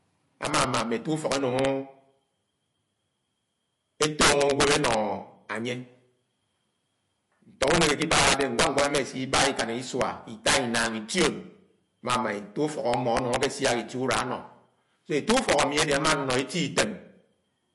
ámá ámá, mme ette ufok enúng etónó unwém enó ánye. Ntọ u̱néghé ekebáhá de nwak-ñwak ema se iba ikañg isuá ita, inaan, ition, mama ette úfọk amo anúng akesia itie úrua anọ ette úfok ami ade ama ññọ eti itém